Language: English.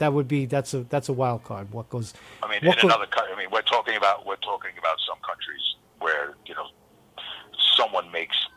That would be that's a that's a wild card. What goes? I mean, in co- another country. I mean, we're talking about we're talking about some countries where you know someone makes